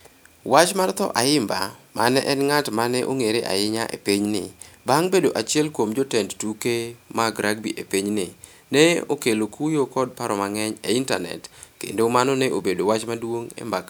Wach mar tho Ayimba, ma ne en ng'at ma ne ong'ere ahinya e pinyni bang ' bedo achiel kuom jotend tuke mag rugby e pinyni, ne okelo kuyo kod paro mang'eny e intanet, kendo mano ne obedo wach maduong ' e mbaka